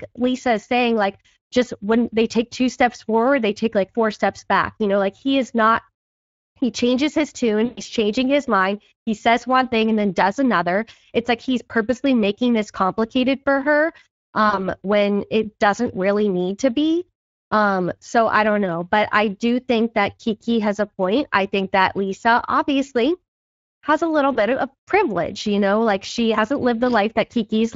Lisa is saying, like, just when they take two steps forward, they take like four steps back. You know, like he is not, he changes his tune, he's changing his mind. He says one thing and then does another. It's like he's purposely making this complicated for her um, when it doesn't really need to be. Um, so I don't know, but I do think that Kiki has a point. I think that Lisa, obviously, has a little bit of privilege, you know, like she hasn't lived the life that Kiki's